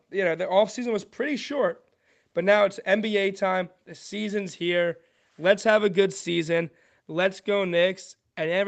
You know, the off season was pretty short, but now it's NBA time. The season's here. Let's have a good season. Let's go, Knicks. And